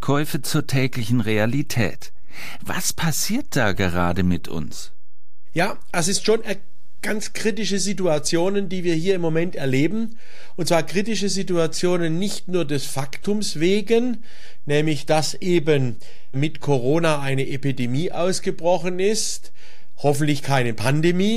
zur täglichen Realität. Was passiert da gerade mit uns? Ja, es ist schon ganz kritische Situationen, die wir hier im Moment erleben. Und zwar kritische Situationen nicht nur des Faktums wegen, nämlich dass eben mit Corona eine Epidemie ausgebrochen ist, Hoffentlich keine Pandemie,